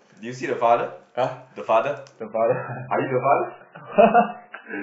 !huh! the father